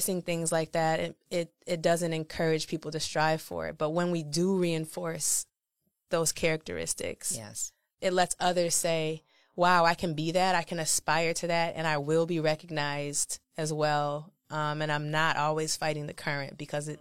things like that, it, it it doesn't encourage people to strive for it. But when we do reinforce those characteristics, yes, it lets others say, "Wow, I can be that. I can aspire to that, and I will be recognized as well um, and I'm not always fighting the current because it,